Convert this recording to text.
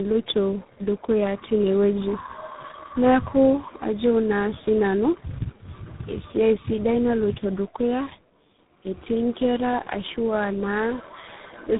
naloito dukuya tinewueji. Neakuu ajo naa sinanu esiai sidai naloito dukuya etii nkera ashuu aanaa